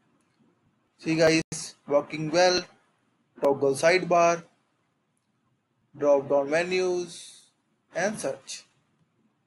See guys, working well. Toggle sidebar, drop down menus and search.